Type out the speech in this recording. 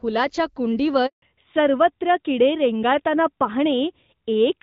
फुलाच्या कुंडीवर सर्वत्र किडे रेंगाळताना पाहणे एक